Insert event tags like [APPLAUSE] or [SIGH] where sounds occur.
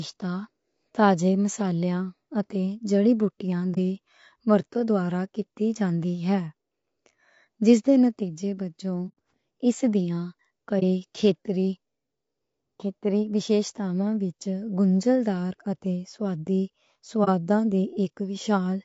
ویشیشتا، تازہ مصالحیاں اتے جڑی-بوٹیاں دی ورتوں دوارا کِیتی جان دی ہے۔ جس نتیجے وِچّوں اس دیاں کئی کھیتری [HESITATION] ویشیشتاواں وِچ گنجل دار اتے سوادّاں دی اِک وِشال